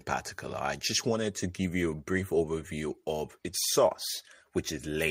particular, I just wanted to give you a brief overview of its source which is Lane.